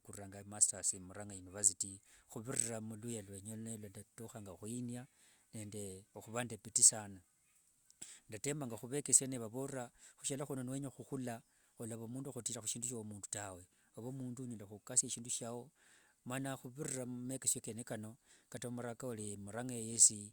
avukuranga masters murang'a university, huvirira muluuya lwene lwandatuhanga muhuinia nende ohuva nde bidii saana, ndatemanga huvekesia nivavorera husialo huno niwenya huhula olava omundu wo hutira hushindu shi mundu tawe, ove mundu unyala hukasia eshindu shiao, mana huvurira mumecheshio kene kano kata muraga uri murang'a eyi yesi